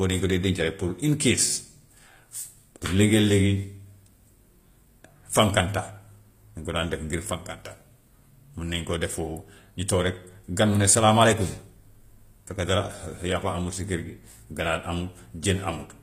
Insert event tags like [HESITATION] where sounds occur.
boobu dañu ko dee denca rek pour une case, [NOISE] léeg-léegi [UNINTELLIGIBLE] dañu ko daan def ngir. [UNINTELLIGIBLE] Mun nañu koo def foofu ñu toog rek gan mu ne salaamaaleykum fekk dara [HESITATION] yàpp amul si kër bi, ganaar amul, jën amut.